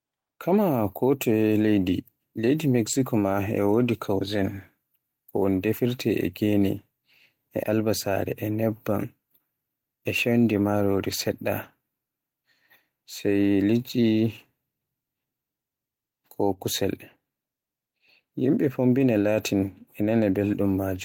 Kamaa ko toye leydi, leydi Mexico maa e wodi cuisine, ko un defirta e gene e albasare e nebban, e condi marori seɗɗa, sai liɗɗi ko kusel seɗɗa. Yimɓe Fombina Latin e nana belɗum maajun.